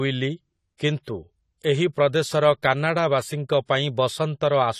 Willey, କିନ୍ତୁ, ଏହି ପ୍ରଦେଶର କାନାଡ଼ାବାସୀଙ୍କ ପାଇଁ ବସନ୍ତର